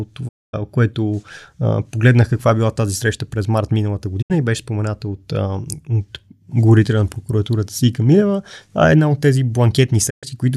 това, което а, погледнах каква била тази среща през март миналата година и беше спомената от, а, от горите на прокуратурата си Камилева, а е една от тези бланкетни срещи, които